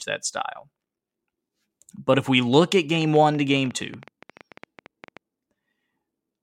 that style. But if we look at game 1 to game 2,